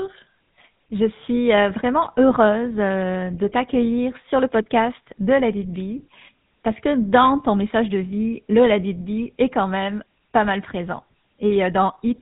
Je suis euh, vraiment heureuse euh, de t'accueillir sur le podcast de la Bee parce que dans ton message de vie, le la Bee est quand même pas mal présent. Et euh, dans It,